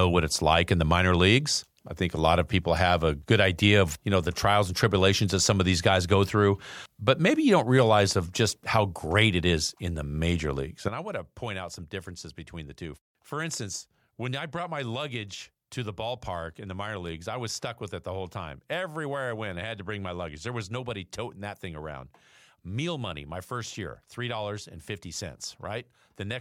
what it's like in the minor leagues. I think a lot of people have a good idea of, you know, the trials and tribulations that some of these guys go through, but maybe you don't realize of just how great it is in the major leagues. And I want to point out some differences between the two. For instance, when I brought my luggage to the ballpark in the minor leagues, I was stuck with it the whole time. Everywhere I went, I had to bring my luggage. There was nobody toting that thing around. Meal money, my first year, $3.50, right? The next